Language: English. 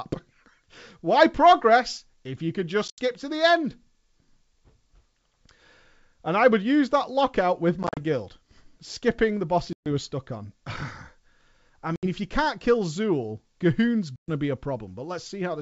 Why progress if you could just skip to the end? And I would use that lockout with my guild, skipping the bosses were stuck on. I mean, if you can't kill Zul, G'huun's gonna be a problem, but let's see how this